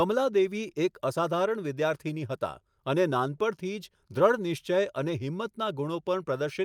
કમલાદેવી એક અસાધારણ વિદ્યાર્થિની હતાં અને નાનપણથી જ દૃઢનિશ્ચય અને હિંમતના ગુણો પણ પ્રદર્શિત